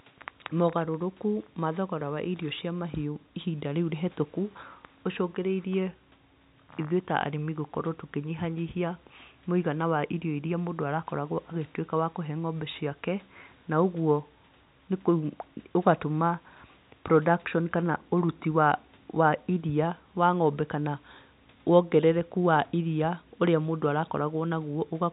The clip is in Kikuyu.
Mogarũrũku ma thogora wa irio cia mahiũ ihinda rĩu ihĩtũku rĩcũngĩrĩirie ithuĩ ta arĩmi gĩkorwo tũkĩnyihanyihia irio irĩa mũndũ arakoragwo agĩtuĩka wa kũhe ng'ombe ciake. Na ũguo ũgatũma production kana ũruti wa iria wa ng'ombe, kana wongerereku wa iria ũrĩa mũndũ arakoragwo naguo. Ũgakora